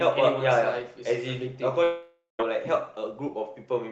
a ya ya as in according would help a group of people